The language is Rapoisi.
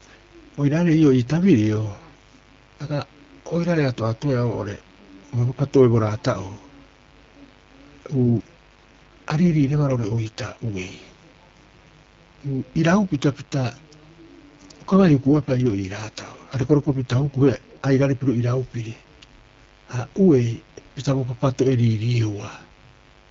Oiraarei ii'oo ii tabirio, aga oiraarei ato'atoea oo'ore uu bo papato'e bo raata'oo, uu a riiriirebaa roo'ore oitaa uei. Iraupita pita uka bai huku'oepa ii'oo ii raatao, a rekorekopita hukuhe airaarei piro iraupiri. Ha uei pita bo papato'e riiriihua